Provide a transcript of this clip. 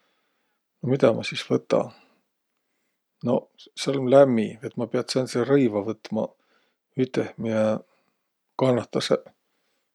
no midä ma sis võta? Noq, sääl um lämmi, vet ma piät sääntseq rõivaq võtma üteh, miä kannahtasõq